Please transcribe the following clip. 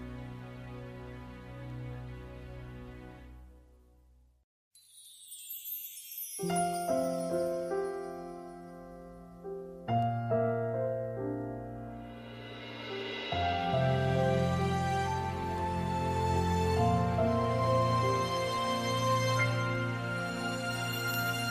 Thank you.